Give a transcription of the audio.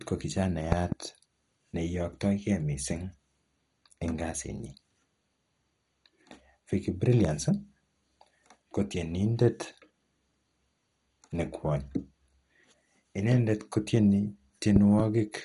ko kichanayaat neyoktogee mising en kasiit nyiin, vicky brilliance iih kotyenindeet ne kywoony inendeet kotyeni tyenwogiik